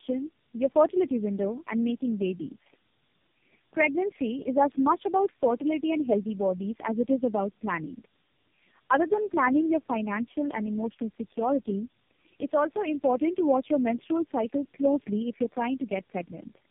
your fertility window, and making babies. Pregnancy is as much about fertility and healthy bodies as it is about planning. Other than planning your financial and emotional security, it's also important to watch your menstrual cycle closely if you're trying to get pregnant.